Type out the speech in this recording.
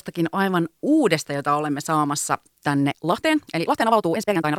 jostakin aivan uudesta, jota olemme saamassa tänne Lahteen. Eli Lahteen avautuu ensi perjantaina